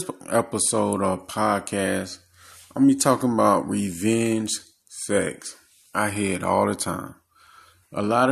episode of podcast, I'm be talking about revenge sex. I hear it all the time. A lot